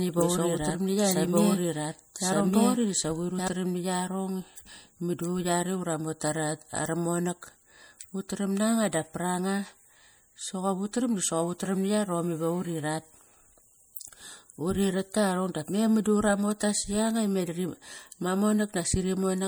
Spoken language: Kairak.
qop sop utaram na yani va uri rat. Same yarong doqori, dasa quir utaram na yarong, mudu yare ura mota ara monak. Utaram nanga dap paranga, soqop utaram, soqop utaram na yarom iva uri rat. Uri rat kiarong dap me mudu ura mota si anga meda ma monak, naksi rimonak